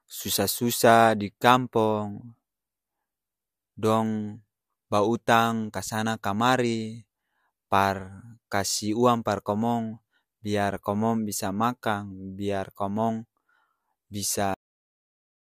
susa-susa di kampong, dong ba utang, kasana-kamari par kasi uang par komong, biar komong bisa makang, biar komong bisa